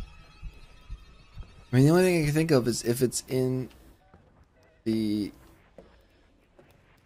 I mean, the only thing I can think of is if it's in the